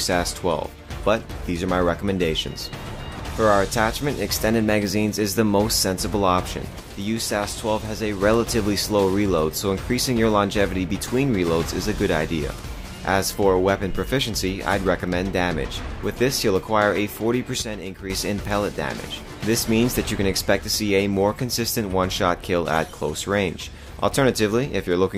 USAS 12, but these are my recommendations. For our attachment, extended magazines is the most sensible option. The USAS 12 has a relatively slow reload, so increasing your longevity between reloads is a good idea. As for weapon proficiency, I'd recommend damage. With this, you'll acquire a 40% increase in pellet damage. This means that you can expect to see a more consistent one-shot kill at close range. Alternatively, if you're looking